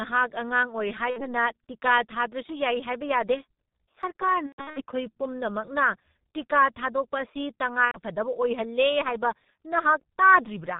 ꯅꯍꯥꯛ ꯑꯉꯥꯡ ꯑꯣꯏ ꯍꯥꯏꯗꯨꯅ ꯇꯤꯀꯥ ꯊꯥꯗ꯭ꯔꯁꯨ ꯌꯥꯏ ꯍꯥꯏꯕ ꯌꯥꯗꯦ꯫ ꯁꯔꯀꯥꯔꯅ ꯑꯩꯈꯣꯏ ꯄꯨꯝꯅꯃꯛꯅ ꯇꯤꯀꯥ ꯊꯥꯗꯣꯛꯄ ꯑꯁꯤ ꯇꯉꯥꯏꯐꯗꯕ ꯑꯣꯏꯍꯜꯂꯦ ꯍꯥꯏꯕ ꯅꯍꯥꯛ ꯇꯥꯗ꯭ꯔꯤꯕ꯭ꯔꯥ?